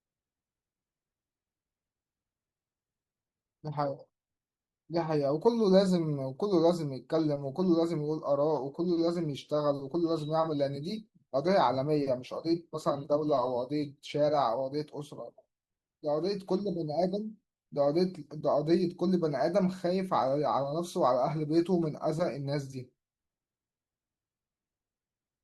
دي حقيقة. دي حقيقة وكله لازم وكله لازم يتكلم وكله لازم يقول آراء وكله لازم يشتغل وكله لازم يعمل لأن دي قضية عالمية مش قضية مثلا دولة أو قضية شارع أو قضية أسرة دي قضية كل بني آدم دي قضية دي قضية كل بني آدم خايف على على نفسه وعلى أهل بيته من أذى الناس دي